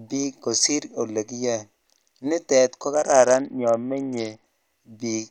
kosir olekiyoe, nitet ko kararan yoon menye biik